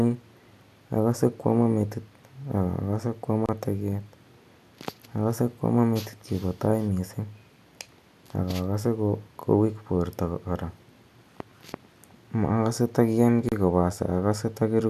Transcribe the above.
Akase koama metit ak akase koama teket. Akase koama metit yupa tai missing' ak akase ko weak porta kora. Makase ta kiam ki kopate akase takiru